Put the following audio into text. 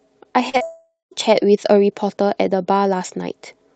I had chat with A reporter at the bar last night